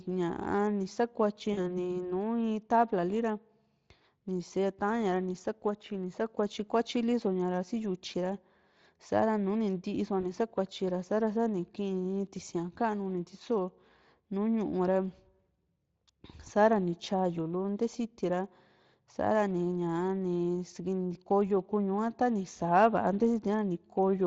ña´a ni sakuatyi nuin tabla li´ra ni ta´ñara ni sakuatyi ni sakuatyi kuatyili so ñara si yutyi sa´ra núú ni ntii soa sakuatyi ra sa´ra sa i kii in tisia kanu ni ti´so nu ñu´u ra sa´ra ni tyayu lu ntesiti ra sa´ra ni´ña ni kooyo kuñua tani sa´a va´a nte siti´ara ni koyo